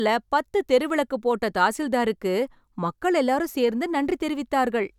பத்து தெரு விளக்கு போட்ட தாசில்தாருக்கு மக்கள் எல்லாரும் சேர்ந்து நன்றி தெரிவித்தார்கள்.